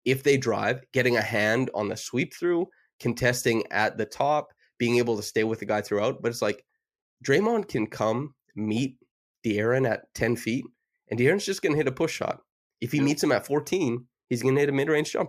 if they drive, getting a hand on the sweep through, contesting at the top, being able to stay with the guy throughout. But it's like Draymond can come meet De'Aaron at 10 feet and De'Aaron's just going to hit a push shot. If he meets him at 14, he's going to hit a mid-range